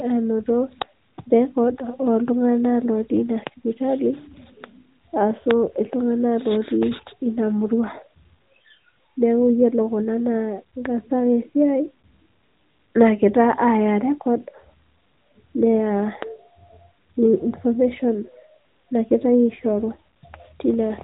aanoto records ooltunganak lotii Ina sipitali ashu iltunganak otii Ina murua Neeku ore Kuna naa nkaasak esiai naagira aaya information nagirae aishoru. tina